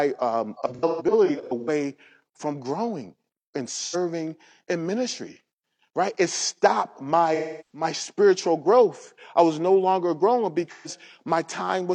um, availability away from growing and serving in ministry right it stopped my my spiritual growth i was no longer growing because my time was